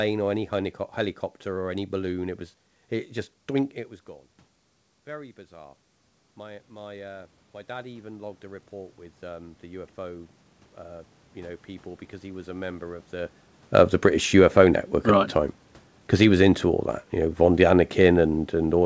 plane or any helicopter or any balloon. It was it just doink, it was gone. Very bizarre. My my uh, my dad even logged a report with um, the UFO uh, you know people because he was a member of the of the British UFO network at the time because he was into all that you know von Daniken and and all those